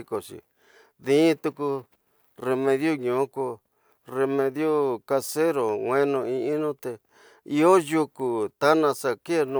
koxi, disu tuku remedio nu ko remedio casero nu enuin mu te iyo yuku tana xa kenunu.